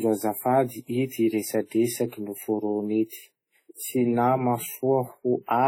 azafady ity resadresaky noforony ity: Tsy nama soa ho